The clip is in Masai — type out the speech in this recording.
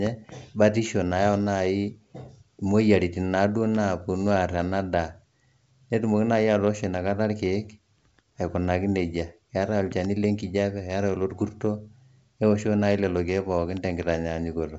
enye batisho nayau naaji imoyiaritin naduo naponu arr ena daa netumoki naaji atoshoo najii ilkek aikunaki neijia ,etae ilkek lenkijape, etae ilokurto keoshi naaji lelo kek pooki tenkitanyanyukoto.